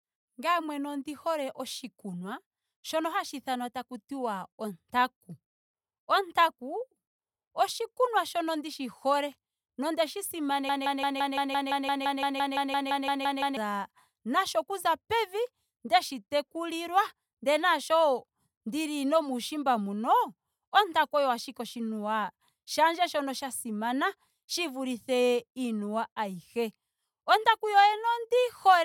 Ngame mwene ondi hole oshikunwa sho hashiithanwa taku tiwa ontaku. Ontaku oshikunwa shono ndishi hole nondeshi simaneka ndaza nasho okuza pevi. ndeshi tekulilwa. ndele naasho ndili nomuushimba muno. ontaku oyo ashike oshinuwa shandje shono sha simana shi vulithe iinuwa ayihe. Ontaku yoyene ondiyi hole